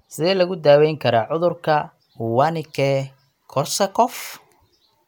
Sidee lagu daweyn karaa cudurka Wernicke Korsakoff?